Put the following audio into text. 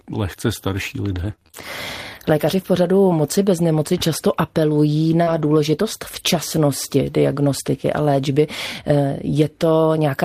lehce starší lidé. Lékaři v pořadu moci bez nemoci často apelují na důležitost včasnosti diagnostiky a léčby. Eh, je to nějaká